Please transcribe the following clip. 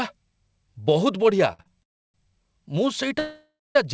ବହୁତ ବଢ଼ିଆ! ମୁଁ ସେଇଟା